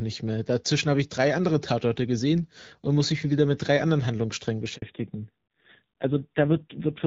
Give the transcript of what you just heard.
nicht mehr. Dazwischen habe ich drei andere Tatorte gesehen und muss mich wieder mit drei anderen Handlungssträngen beschäftigen. Also da wird, wird